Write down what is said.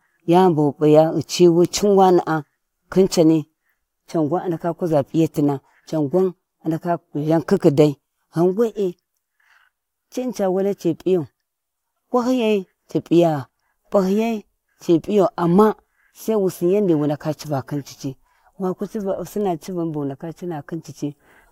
yan ɓughi p'iya ghi civi cinwava khin cavi can gwaa a ndaka kuʒa p'iyatina can gwan a ndaka zhan ƙiƙƙidai ghan wee cini ca waci P'iyan waliyai a p'iya p'ahiyai ci p'iyau amma, sai wu sin yandi wu ndaka civa khun ccici waku sina civa bu wu ndaka cina khi cicci